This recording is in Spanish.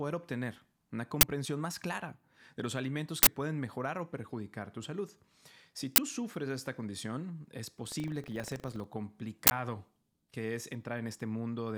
poder obtener una comprensión más clara de los alimentos que pueden mejorar o perjudicar tu salud. Si tú sufres de esta condición, es posible que ya sepas lo complicado que es entrar en este mundo